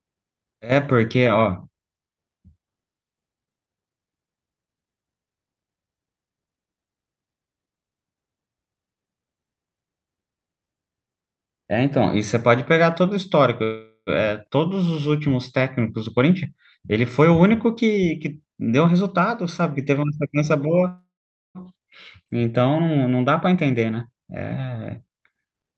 É, porque, ó. É, então, e você pode pegar todo o histórico, é, todos os últimos técnicos do Corinthians, ele foi o único que, que deu resultado, sabe? Que teve uma sequência boa. Então, não, não dá para entender, né? É,